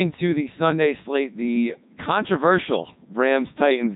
to the Sunday slate, the controversial Rams Titans